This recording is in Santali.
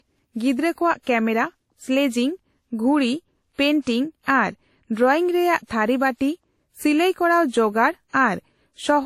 ᱜᱤᱫᱽᱨᱟᱹ ᱠᱚᱣᱟᱜ ᱠᱮᱢᱮᱨᱟ, ᱥᱞᱮᱡᱤᱝ, ᱜᱷᱩᱲᱤ, ᱯᱮᱱᱴᱤᱝ ᱟᱨ ᱰᱨᱚᱭᱤᱝ ᱨᱮᱭᱟᱜ ᱛᱷᱟᱨᱤ ᱵᱟᱨᱤ, ᱥᱤᱞᱟᱹᱭ ᱠᱚᱨᱟᱣ ᱡᱚᱜᱟᱲ ᱟᱨ ᱥᱚᱦᱚᱡ